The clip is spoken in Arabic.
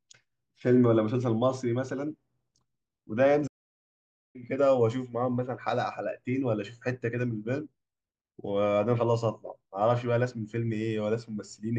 فيلم ولا مسلسل مصري مثلا وده أيام أجي كده وأشوف معاهم مثلا حلقة حلقتين ولا أشوف حتة كده من الفيلم وبعدين خلاص أطلع معرفش بقى لا اسم الفيلم إيه ولا اسم الممثلين